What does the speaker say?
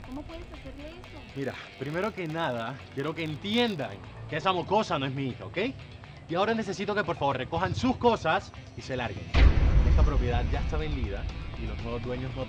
¿Cómo puedes hacerle eso? Mira, primero que nada, quiero que entiendan que esa mocosa no es mi hija, ¿ok? Y ahora necesito que por favor recojan sus cosas y se larguen. Esta propiedad ya está vendida y los nuevos dueños no